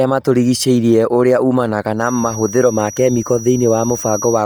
matũrigicĩirie ũrĩa umanaga na mahũthĩro ma kĩmĩko thĩinĩ wa mũbango wa